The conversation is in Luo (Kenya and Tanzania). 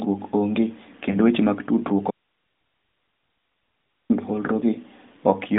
dongruok onge kendo weche mag tudruok oyud holro gi ok